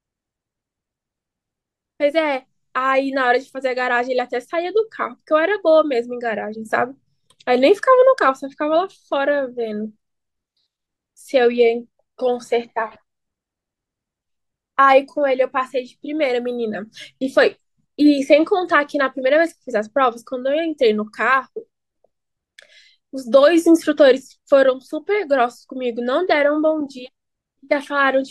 pois é. Aí na hora de fazer a garagem, ele até saía do carro, porque eu era boa mesmo em garagem, sabe? Aí nem ficava no carro, só ficava lá fora vendo se eu ia consertar. Aí com ele eu passei de primeira, menina. E foi. E sem contar que na primeira vez que eu fiz as provas, quando eu entrei no carro, os dois instrutores foram super grossos comigo, não deram um bom dia. Já falaram,